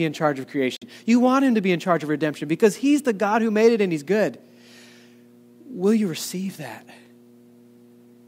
in charge of creation. You want him to be in charge of redemption because he's the God who made it and he's good. Will you receive that?